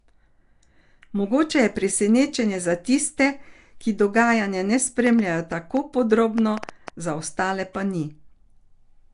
Mogoče je presenečenje za tiste, ki dogajanja ne spremljajo tako podrobno, za ostale pa ni.